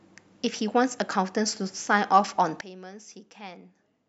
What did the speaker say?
if he wants accountants to sign off on payments he can